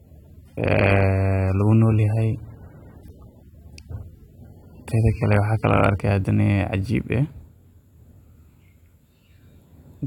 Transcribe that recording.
ee lagu nool yahay, teeda kale waxaan kale oo aan arkaaya hadane cajiib ah,